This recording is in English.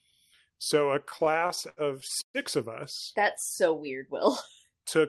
So a class of six of us. That's so weird, Will. took